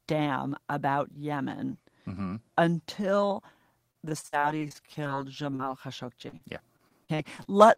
damn about Yemen mm-hmm. until the Saudis killed Jamal Khashoggi. Yeah. Okay, let